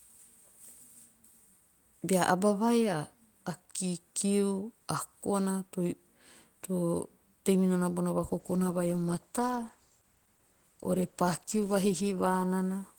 bea aba vai a kikiu. a kona. to tei minana bono vakokona vai o mataa. ore pa kiu vahihiva nana.